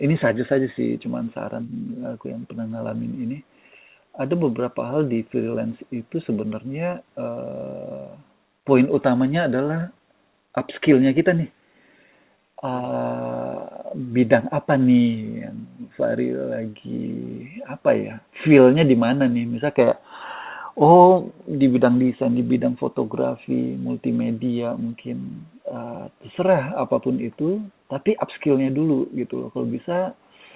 ini saja saja sih, cuman saran aku yang pernah ngalamin ini. ada beberapa hal di freelance itu sebenarnya eh, poin utamanya adalah upskill-nya kita nih. Eh, bidang apa nih yang Fahri lagi apa ya? Feel-nya di mana nih? Misal kayak oh di bidang desain, di bidang fotografi, multimedia mungkin eh, terserah apapun itu, tapi upskill-nya dulu gitu loh. Kalau bisa